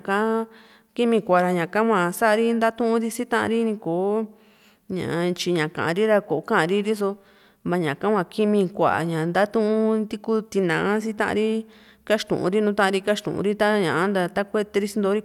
ñaka kíimi kua´ra ñaka hua sa´a ri ntaturi si ta´an ri kò´o ña tyí ña kaa´ri ra koo kaa´ri riso vaa ñaka hua kíimi kua ña ntatuun tiku tina ka si taari kaxturi núu ta´an ri kaxturi t´a ña´a nta kuete ri si nto´o ri